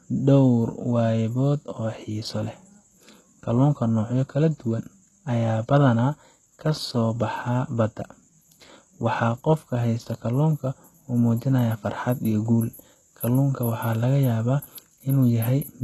dhowr wayaabood oo xiiso leh. Kalluunka noocyo kala duwan ayaa badanaa ka soo baxa badda, waxaana qofka haysta kalluunka uu muujinayaa farxad iyo guul. Kalluunka waxa laga yaabaa inuu yahay